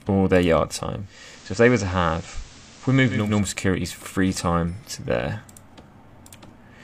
or their yard time. So if they were to have, if we move normal security's free time to there,